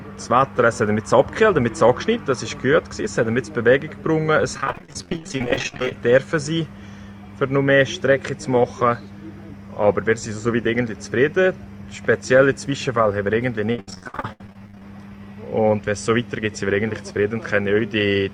das Wetter es hat damit abgekühlt, damit angeschnitten, das war gut. Es hat damit Bewegung gebracht. Es hätte ein bisschen mehr Schnee dürfen sein, um noch mehr Strecke zu machen. Aber wir sind soweit irgendwie zufrieden. Spezielle Zwischenfall haben wir irgendwie nichts gehabt. Und wenn es so weitergeht, sind wir eigentlich zufrieden und können auch die,